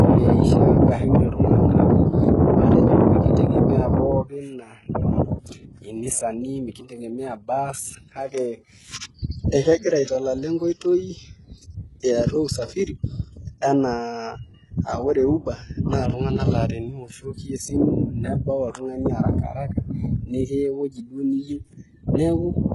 meishaa ingarrin iltung'anak matejo mekintegemea pookin inisani, mekintegemea irbasi kake akegira aitalala enkoitoi e atwa usafiri enaa aa ore Uber naa iltung'anak laa teniwoshoki esimu nebau oltung'ani haraka haraka inewueji duo niyieu. Neeku